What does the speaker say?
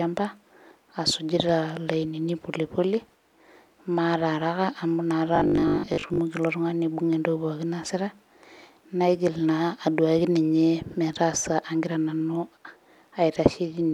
tolchamba asujita ilainini pole pole amu maata araka amu inkata naa etumoki ilo tung'ani aibung'a entoki pookin naasitae naigil naa aduaki ninye metaasa ankira nanu aitashe